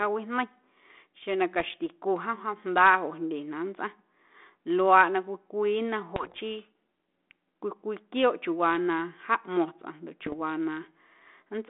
nncjaawineiⁿ xeⁿ na caxticu jom, jom jndaaꞌ joꞌ jndye na nntsꞌaⁿ luaaꞌ na cwii cwii nnom joꞌ chii, cwii cwii quiooꞌ chiuuwaa na jaaꞌmo̱ⁿ tsꞌaⁿ ndoꞌ chiuuwaa na